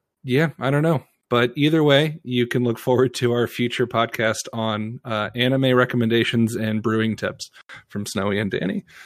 yeah, I don't know. But either way, you can look forward to our future podcast on uh, anime recommendations and brewing tips from Snowy and Danny.